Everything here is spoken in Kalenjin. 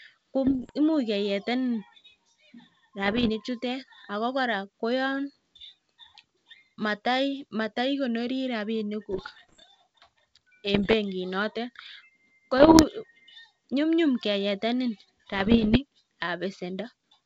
ko imuch keyetenen rapinichutet. Ako kora ko yon mataikonori rapinikuk eng benkinotet ko nyumnyum keyetenen rapinikab besendo.